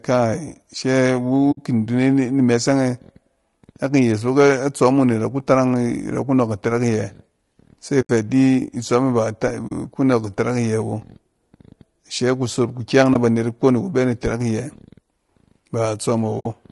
kai, ashe iwu kin dune ni mɛsɛnge. A’kin yes fok a tsↄm wu ne ada ku tarang i-nda ku nↄↄk itɛrɛk iyɛ, se fɛ di itsↄm e ba iku nↄↄk itɛrɛk iyɛ awo. Ashe kusot kukyang na banet iko ne ku be ni tɛrɛk iyɛ ba itsↄm awo.